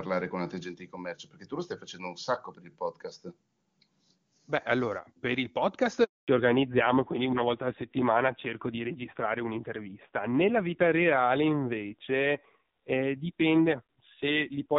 parlare con altri agenti di commercio? Perché tu lo stai facendo un sacco per il podcast. Beh, allora, per il podcast ci organizziamo, quindi una volta alla settimana cerco di registrare un'intervista. Nella vita reale, invece, eh, dipende se li puoi